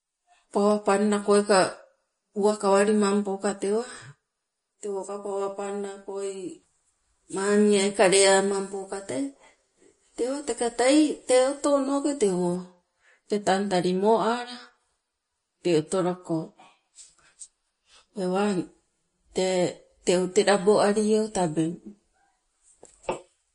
pawa pannakoi ka uwakawalimampo tewa tewoka pawa pannakoi mamiai kaleamampoka tee tewa teka tei tee otonoke tee tantali mo ala te otoloko. Tewang tee teu te laboalio tebang.